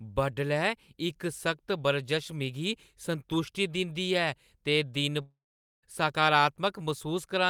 बडलै इक सख्त बरजस मिगी संतुश्टी दिंदी ऐ ते दिन सकारात्मक मसूस